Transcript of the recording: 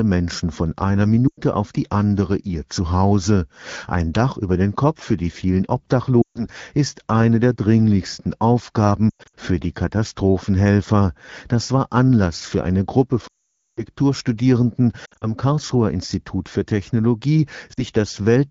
Menschen von einer Minute auf die andere ihr Zuhause. Ein Dach über den Kopf für die vielen Obdachlosen ist eine der dringlichsten Aufgaben für die Katastrophenhelfer. Das war Anlass für eine Gruppe von Architekturstudierenden am Karlsruher Institut für Technologie, sich das